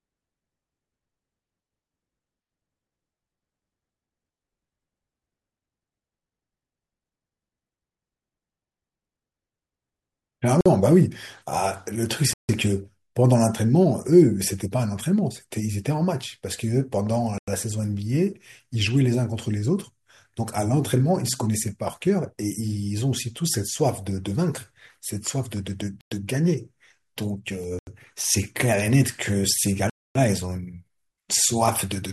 Clairement, bah oui. Ah, le truc, c'est que pendant l'entraînement, eux, c'était pas un entraînement, c'était, ils étaient en match. Parce que pendant la saison NBA, ils jouaient les uns contre les autres. Donc à l'entraînement, ils se connaissaient par cœur et ils ont aussi tous cette soif de, de vaincre, cette soif de, de, de, de gagner. Donc euh, c'est clair et net que ces gars-là, ils ont une soif de, de,